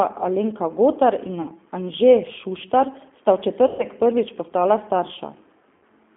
Alenka Gotar in Anže Šuštar sta v četrtek prvič postala starša.